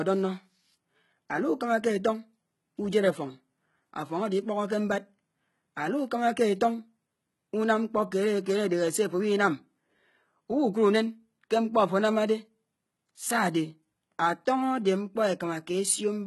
ùdòdònò, a lù kàmàké áfón ùjéd áffóñ, áffón ádè ikpòkóké mbád, a lú kàmákè áfóñ ùnam mkpó kèdèkèdè ádèhè sè àfò bi nam ùbùhù ukùd ùneñ ke mkpò àfò námmá di sá ádè átóñ ádè mkpò èkámókè èsió